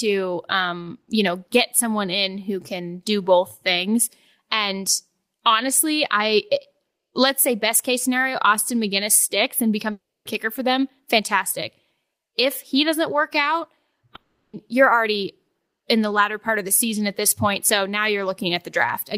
to um, you know get someone in who can do both things. And honestly, I let's say best case scenario, Austin MacGinnis sticks and becomes kicker for them, fantastic. If he doesn't work out, you're already in the latter part of the season at this point, so now you're looking at the draft